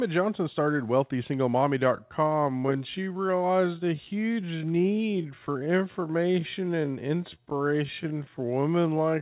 Johnson started WealthySingleMommy.com when she realized a huge need for information and inspiration for women like